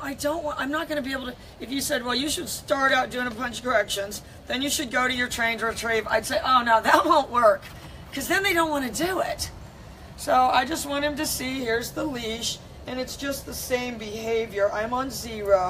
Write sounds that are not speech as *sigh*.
I don't want, I'm not going to be able to, if you said, well, you should start out doing a bunch of corrections, then you should go to your train to retrieve, I'd say, oh, no, *laughs* that won't work, because then they don't want to do it. So I just want him to see, here's the leash, and it's just the same behavior. I'm on zero,